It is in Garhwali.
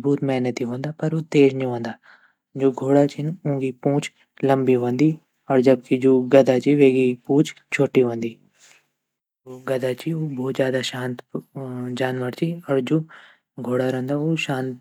और सफ़ेद वेगी और जबकि जू ज़ेबरा ची ऊँगू योकि कलर वंदु सफ़ेद और काई धारी धारी वाउ कलर वंदु जू दुसरू अंतर यू ची की जू ज़ेबरा वंदा ऊ जंगली वंदा और जू घोड़ा छीन ऊ इंसानु